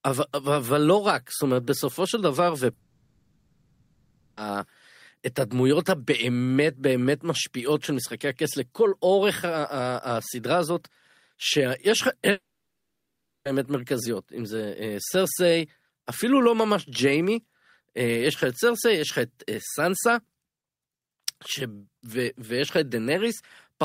אבל, אבל, לא רק, זאת אומרת, בסופו של דבר, ופה ה, את הדמויות הבאמת באמת משפיעות של משחקי הכס לכל אורך ה, ה, הסדרה הזאת, שיש באמת מרכזיות, אם זה אה, סרסיי, אפילו לא ממש ג'יימי, אה, יש לך את סרסיי, יש לך את אה, סנסה, ש, ו, ויש לך את דנריס,